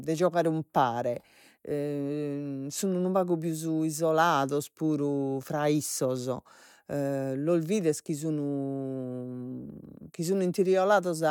de giogare umpare sun unu pagu pius isolados, puru fra issos, e los bides chi sun chi sun intiriolados